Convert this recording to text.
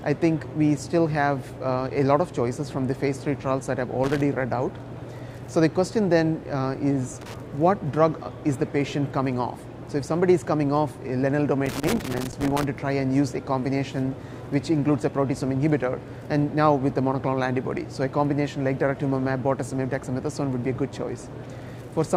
I think we still have uh, a lot of choices from the phase 3 trials that I've already read out. So the question then uh, is what drug is the patient coming off? So if somebody is coming off a lenalidomide maintenance, we want to try and use a combination which includes a proteasome inhibitor and now with the monoclonal antibody. So a combination like daratumumab, bortezomib, dexamethasone would be a good choice. For